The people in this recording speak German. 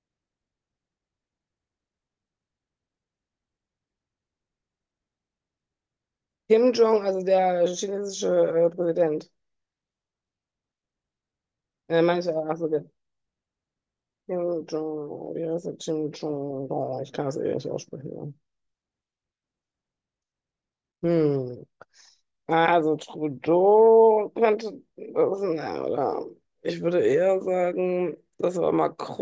Kim Jong, also der chinesische äh, Präsident. Äh, manche, achso, der Kim Jong, wie heißt der? Kim Jong, oh, ich kann das eh nicht aussprechen. ja. Hm. Also Trudeau könnte das, na, oder ich würde eher sagen, das war Macron